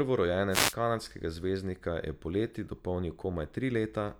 Prvorojenec kanadskega zvezdnika je poleti dopolnil komaj tri leta,